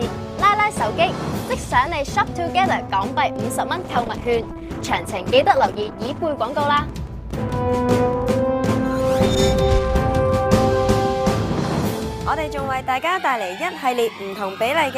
拉拉手机，即上你 Shop Together 港币五十蚊购物券。详情记得留意耳背广告啦。我哋仲为大家带嚟一系列唔同比例